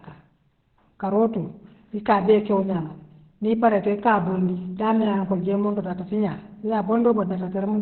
akaŋ karootoo ikaa abee ke woo ňaama nii pareeta ikaa bondi taan muŋ yaa loŋ ko jee montoto aka tiňaale yaa bondoo borta ikatara munto